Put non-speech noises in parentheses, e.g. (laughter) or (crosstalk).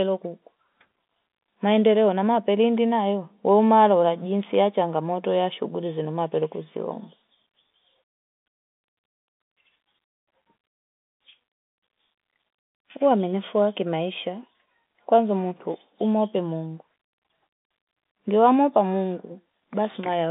kuku, maendeleo namape pilindi naayo we umalola jinsi ya changamoto ya shughuli nzima mapele kuziona. (noise) Ni uwaminifu wake kimaisha kwanza mutu umope Mungu ndi wamopa Mungu basi maya